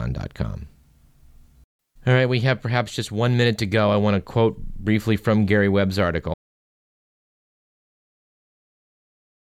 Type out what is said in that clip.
amazon.com. All right, we have perhaps just one minute to go. I want to quote briefly from Gary Webb's article.